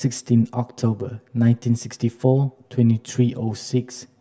sixteen October nineteen sixty four twenty three O six